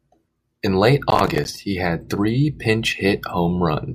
In late August, he had three pinch-hit home runs.